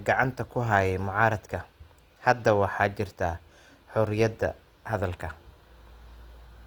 gacanta ku hayay mucaaradka. Hadda waxaa jirta xorriyadda hadalka.